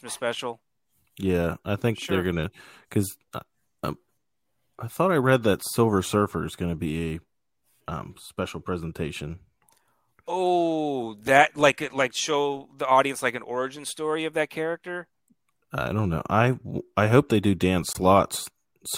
special. Yeah, I think sure. they're gonna because uh, um, I thought I read that Silver Surfer is going to be a um, special presentation oh that like like show the audience like an origin story of that character i don't know i i hope they do dan Slott's